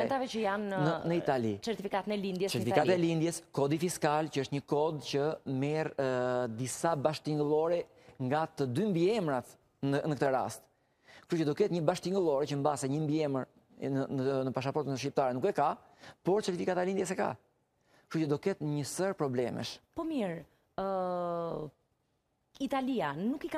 dokumentave që janë në Itali. Certifikat në lindjes. Certifikat e lindjes, kodi fiskal, që është një kod që merë disa bashtingëllore nga të dymbi emrat në, në këtë rast. Kërë që do ketë një bashkëtingëllore që mbase një mbiemër në, në, në pasaportën e shqiptare nuk e ka, por certifikata lindje se ka. Kështu që do ketë një sër problemesh. Po mirë, Italia nuk i ka